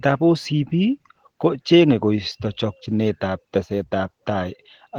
OCP ko cheng'e koisto chokchinetab tesetab tai